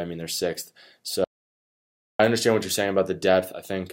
I mean, they're sixth. So I understand what you're saying about the depth. I think